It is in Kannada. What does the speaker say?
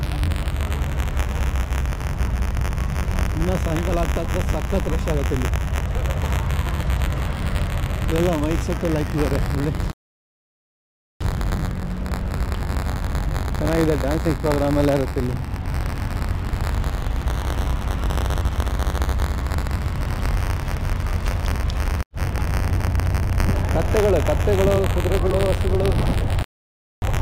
ಇನ್ನು ಸಾಯಂಕಾಲ ಆಗ್ತಾ ಆಗ್ತಾ ಸಖತ್ ರಶ್ ಆಗತ್ತೆ ಇಲ್ಲಿ ಎಲ್ಲ ಮೈಕ್ ಸೆಟ್ಟಲ್ಲಿ ಹಾಕಿದ್ದಾರೆ ನೋಡಿ ಚೆನ್ನಾಗಿದೆ ಡ್ಯಾನ್ಸಿಂಗ್ ಪ್ರೋಗ್ರಾಮ್ ಎಲ್ಲ ಇರುತ್ತೆ ಇಲ್ಲಿ ಕತ್ತೆಗಳು ಕತ್ತೆಗಳು ಕುದುರೆಗಳು ಹಸುಗಳು